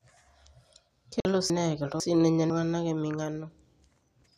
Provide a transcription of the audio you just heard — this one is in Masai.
kelo sii ninye neyaki iltunganak eming'ano